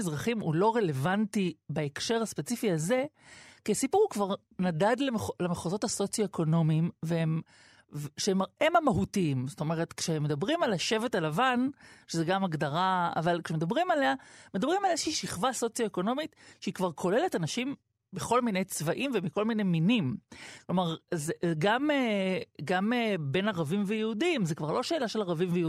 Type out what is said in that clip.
מזרחים הוא לא רלוונטי בהקשר הספציפי הזה, כי הסיפור הוא כבר נדד למח... למחוזות הסוציו-אקונומיים, והם... שהם המהותיים, זאת אומרת, כשמדברים על השבט הלבן, שזה גם הגדרה, אבל כשמדברים עליה, מדברים על איזושהי שכבה סוציו-אקונומית שהיא כבר כוללת אנשים בכל מיני צבעים ובכל מיני מינים. כלומר, זה, גם, אה, גם אה, בין ערבים ויהודים, זה כבר לא שאלה של ערבים